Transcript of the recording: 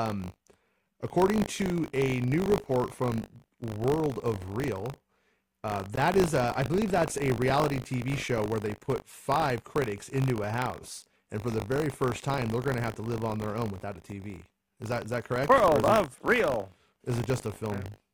Um, according to a new report from World of Reel, uh, that is a, I believe that's a reality TV show where they put five critics into a house, and for the very first time, they're going to have to live on their own without a TV. Is that is that correct? World is of it, Real. Is it just a film?